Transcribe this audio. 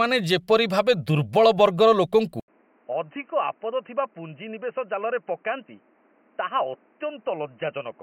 ଯେପରି ଭାବେ ଦୁର୍ବଳ ବର୍ଗର ଲୋକଙ୍କୁ ଅଧିକ ଆପଦ ଥିବା ପୁଞ୍ଜି ନିବେଶ ଜାଲରେ ପକାନ୍ତି, ତାହା ଅତ୍ୟନ୍ତ ଲଜ୍ଜାଜନକ।